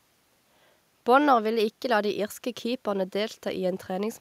Bonner ville ikke la de irske keeperne delta i en treningsmatch.